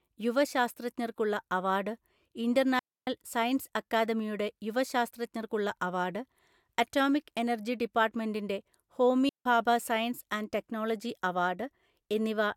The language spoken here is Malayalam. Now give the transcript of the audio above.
യുവ ശാസ്ത്രജ്ഞർക്കുള്ള അവാർഡ്, ഇന്റർനാഷണൽ സയൻസ് അക്കാദമിയുടെ യുവ ശാസ്ത്രജ്ഞർക്കുള്ള അവാർഡ്, ആറ്റോമിക് എനർജി ഡിപ്പാർട്ട്മെന്റിന്റെ Homi Bhabha science and technology award എന്നിവ